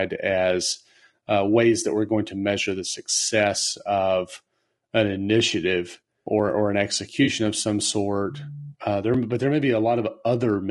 as uh, ways that we're going to measure the success of an initiative or, or an execution of some sort. Uh, there, but there may be a lot of other